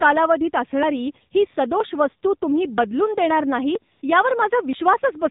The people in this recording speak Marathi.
कालावधीत असणारी ही सदोष वस्तू तुम्ही बदलून देणार नाही यावर माझा विश्वासच